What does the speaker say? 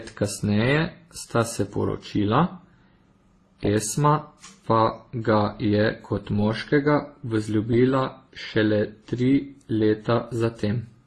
kasneje sta se poročila, Esma pa ga je kot moškega vzljubila šele tri leta zatem.